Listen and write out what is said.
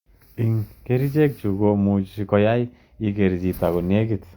Ing kerichek chu, much ko ai iker chito konek.